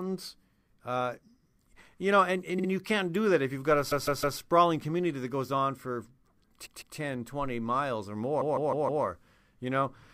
mountains. Uh, you know, and, and you can't do that if you've got a sprawling community that goes on for 10, 20 miles or more, you know.